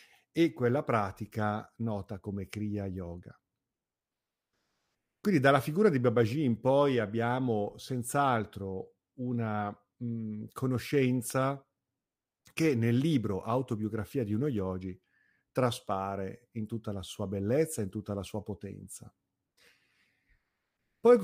e quella pratica nota come Kriya Yoga. Quindi dalla figura di Babaji in poi abbiamo senz'altro una mh, mm, conoscenza che nel libro Autobiografia di uno yogi traspare in tutta la sua bellezza, in tutta la sua potenza. Poi